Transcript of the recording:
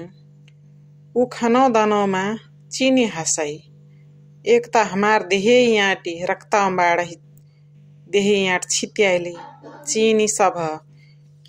उव खाना दाना मा चिनी हसई । एक त हमार देहियइ याटी रक्तवा मा बणही देहियइ याटी चिटियाएली चिनी सभ ।